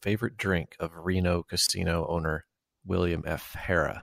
favorite drink of Reno casino owner William F. Harrah.